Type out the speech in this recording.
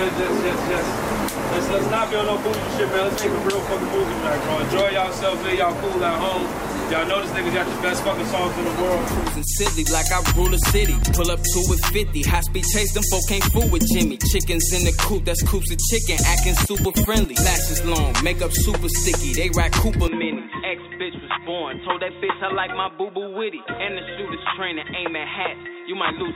just, just, just. Let's, let's not on no bullshit shit, man. Let's make a real fucking movie tonight, bro. Enjoy yourself, live y'all cool at home. Y'all know this nigga got the best fucking songs in the world. Cruising Sibley like I rule a city. Pull up two with 50. High speed chase, them folk not fool with Jimmy. Chickens in the coop, that's coops of chicken. Acting super friendly. Lashes long, makeup super sticky. They ride Cooper minis. Ex bitch was born. Told that bitch I like my boo boo witty. And the shooters training, aim at hats. You might lose